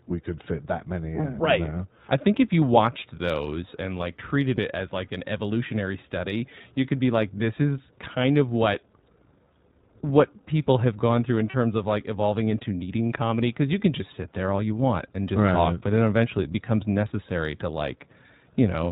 we could fit that many in, Right. You know? I think if you watched those and like treated it as like an evolutionary study, you could be like, this is kind of what what people have gone through in terms of like evolving into needing comedy because you can just sit there all you want and just right. talk but then eventually it becomes necessary to like you know